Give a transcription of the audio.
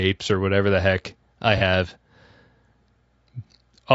tapes or whatever the heck I have. I'll,